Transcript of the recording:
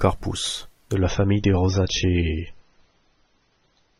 Physocarpus, de la famille des Rosaceae.